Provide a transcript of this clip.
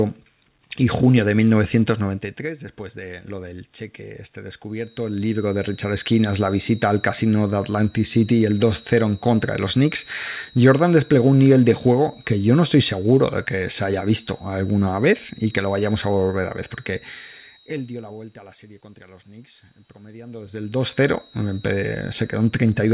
y junio de 1993, después de lo del cheque este descubierto, el libro de Richard Esquinas, la visita al casino de Atlantic City y el 2-0 en contra de los Knicks, Jordan desplegó un nivel de juego que yo no estoy seguro de que se haya visto alguna vez y que lo vayamos a volver a ver, porque él dio la vuelta a la serie contra los Knicks, eh, promediando desde el 2-0, eh, se quedó en 32